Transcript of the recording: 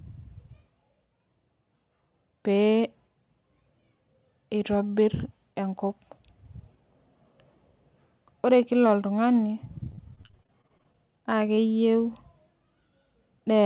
pee eitobir enkop. ore Kila oltungani. naa keyieu